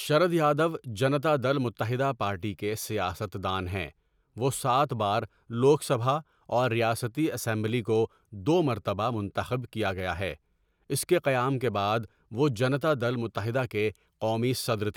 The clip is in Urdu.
شرد یادو جنتا دل متحدہ پارٹی کے سیاست دان ہیں وہ سات بار لوک سبھا اور ریاستی اسمبلی کو دو مرتبہ منتخب کیا گیا ہےْاس کے قیام کے بعد وہ جنتا دل متحدہ کے قومی صدر